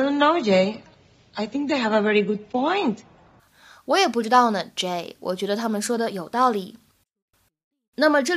don't know, Jay. I think they have a very good point。我也不知道呢，Jay。我觉得他们说的有道理。那么这